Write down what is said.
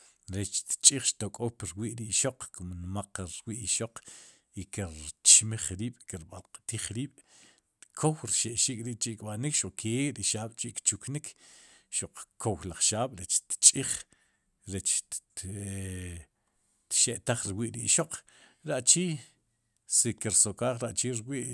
xtcgh'iij xtokow pu rwi'ri ixoq kum nmaq rwi'ri ixoq i kir chmiij riib'kir b'aqttiij riib' kow rxe'xik ri'chi'kb'anik xukee ri xaab' ri chi'kchuknik xuq kow laj xaab' rech tch'iij recj ee txe'taj rwi'ri ixoq ri achii si kir sokaaj rwi' ri achii